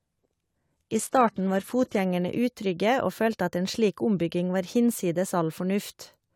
I starten var fotgjengerne utrygge og følte at en slik ombygging var hinsides all fornuft.